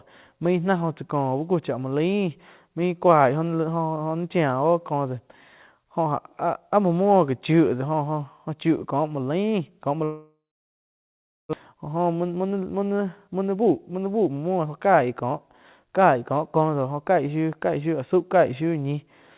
mainnáh oh tsá kó úh ku cháh mou lain, main cuaih jóh nai cháih oh ko do, jo ah-ah muo muoh do chiu jo-jo ko muo lain, ko muo oh bu ni- bu ni buh muo muoh caí ko có, caig taig shiú caig shiu ñih